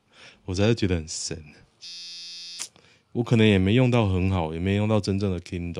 我才是觉得很神。我可能也没用到很好，也没用到真正的 Kindle，